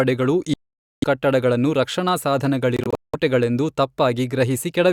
ಪಡೆಗಳು ಕಟ್ಟಡಗಳನ್ನು ರಕ್ಷಣಾಸಾಧನಗಳಿರುವ ಕೋಟೆಗಳೆಂದು ತಪ್ಪಾಗಿ ಗ್ರಹಿಸಿ